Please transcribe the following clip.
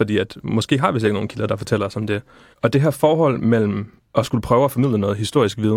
fordi at måske har vi slet ikke nogen kilder, der fortæller os om det. Og det her forhold mellem at skulle prøve at formidle noget historisk viden